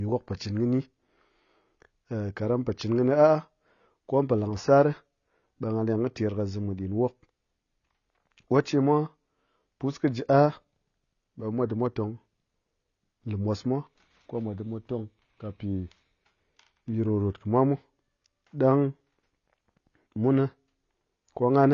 po chin kini, kaɗang gyi po chɨn kɨni a ko mupo langsar ɓa ngha leng kɨ ter kɨzim kɨɗinwok. Gochemwa pus kɨ ji a ɓe mwa dim mwa tong lu mos mwa, ɓe mwa dim mwa tong ka pi rotrot kɨmwa mwa ɗang muni ko nghani